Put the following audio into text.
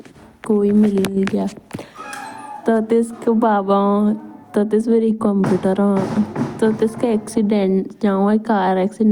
कोई मिल गया तो तीस को बाबा मान। टेस बेर कंप्यूटर होन टीबी टेस्टा एक्सीडेंट जान होए कार एक्सीडेंट